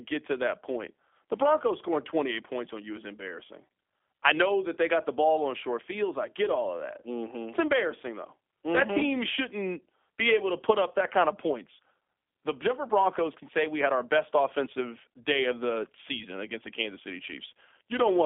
get to that point. The Broncos scoring 28 points on you is embarrassing. I know that they got the ball on short fields. I get all of that. Mm-hmm. It's embarrassing, though. Mm-hmm. That team shouldn't be able to put up that kind of points. The Denver Broncos can say we had our best offensive day of the season against the Kansas City Chiefs. You don't want